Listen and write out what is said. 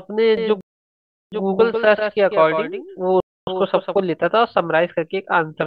अपने जो Google search के अकॉर्डिंग वो उसको सबको लेता था और समराइज करके एक आंसर